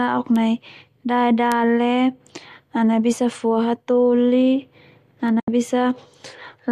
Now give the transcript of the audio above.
lao'k nai dae dale ana bisa fua hatoli ana bisa